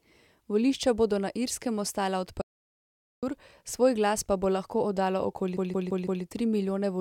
Volišča bodo na Irskem ostala odprta ur, svoj glas pa bo lahko oddalo okoli tri milijone